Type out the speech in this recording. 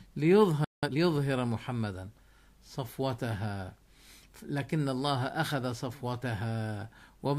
ليظهر, ليظهر محمدا صفوتها لكن الله أخذ صفوتها